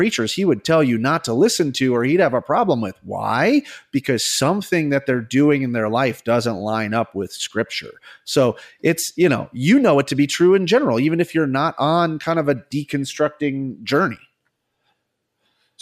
preachers he would tell you not to listen to or he'd have a problem with. Why? Because something that they're doing in their life doesn't line up with scripture. So it's, you know, you know it to be true in general, even if you're not on kind of a deconstructing journey.